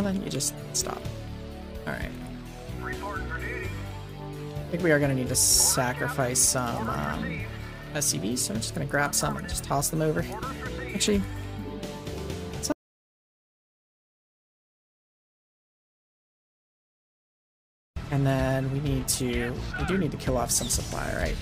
then you just Stop. Alright. I think we are going to need to sacrifice some um, SCVs, so I'm just going to grab some and just toss them over. Actually, send And then we need to, we do need to kill off some supply, right?